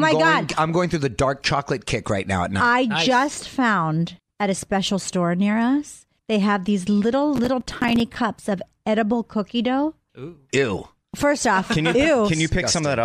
my going, God. I'm going through the dark chocolate kick right now at night. I nice. just found at a special store near us, they have these little, little tiny cups of edible cookie dough. Ooh. Ew. First off, can you, ew. Can you pick some of that